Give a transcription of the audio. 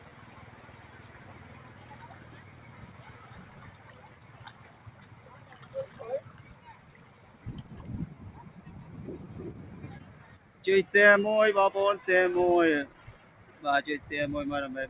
ជួយ share មួយបងប្អូន share មួយបាទជួយ share មួយមកដើម្បី